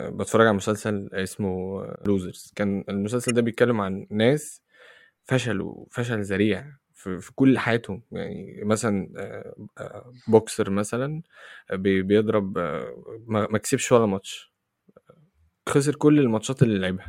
بتفرج على مسلسل اسمه لوزرز كان المسلسل ده بيتكلم عن ناس فشلوا فشل ذريع في كل حياتهم يعني مثلا آه، آه، بوكسر مثلا آه، بيضرب ما كسبش ولا ماتش خسر كل الماتشات اللي لعبها